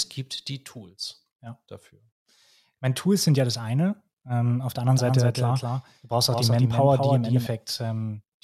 gibt die Tools ja. dafür. Ich meine, Tools sind ja das eine. Ähm, auf der anderen Seite, klar, du brauchst auch die Manpower, die im Endeffekt ähm,